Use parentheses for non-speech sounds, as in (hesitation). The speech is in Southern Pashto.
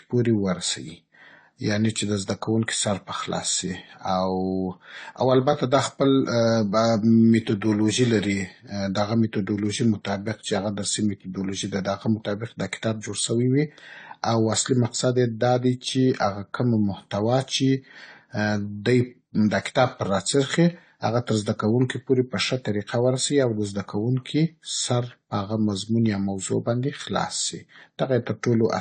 پورې ورسوي - یانې چې د زده کوونکي سر په خلاص سي؛ او (hesitation) او البته دا خپل (hesitation) ميتودولوژي لري. د اغه ميتودولوژي مطابق چې اغه درسي ميتودولوژي ده د اغه مطابق دا کتاب جوړ سوی وي، او اصلي مقصد يې دا دی چې اغه کمه موحتوا چې دی (hesitation) دا کتاب پر راڅرخي، اغه تر زده کوونکي پورې په ښه طريقه ورسوي. او د زده کوونکي سر په اغه مضمون يا موضوع باندې خلاص سي. دغه يې تر ټولو